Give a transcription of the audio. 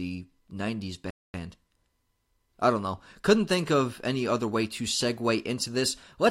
the 90s band. I don't know. Couldn't think of any other way to segue into this. Let's